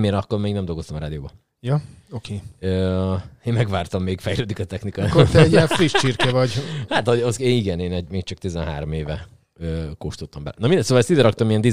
mér, akkor még nem dolgoztam a rádióban. Ja, oké. Okay. én megvártam, még fejlődik a technika. Akkor te egy ilyen friss csirke vagy. Hát az, az, igen, én egy, még csak 13 éve kóstoltam bele. Na mindegy, szóval ezt ide raktam ilyen